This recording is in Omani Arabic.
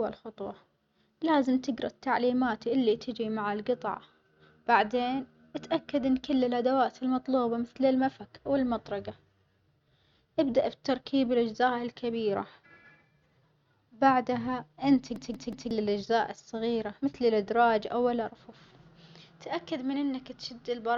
خطوة، لازم تجرا التعليمات اللي تيجي مع الجطع بعدين اتأكد إن كل الأدوات المطلوبة مثل المفك أو المطرجة، ابدأ بتركيب الأجزاء الكبيرة بعدها انتجل للأجزاء الصغيرة مثل الأدراج أو الأرفف، تأكد من إنك تشد